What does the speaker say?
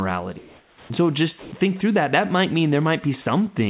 immorality. And so just think through that. That might mean there might be some